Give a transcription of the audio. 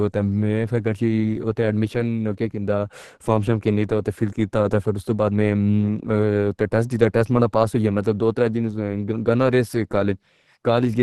تا میں پھر گھر تھی، وہاں ادمیشن نو کر قیمتی فنکشن قیمتی فیل کرتا تھا، پھر اس کے بعد میں ٹیسٹ دی تھی، ٹیسٹ پاس ہوئی ہے مطلب دو تین دن گانا ریلیز کالج کالج کے